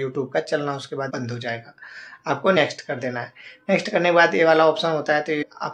YouTube का चलना उसके बाद बंद हो जाएगा आपको नेक्स्ट कर देना है नेक्स्ट करने के बाद ये वाला ऑप्शन होता है तो ये